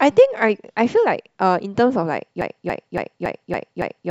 I think I I feel like uh in terms of like your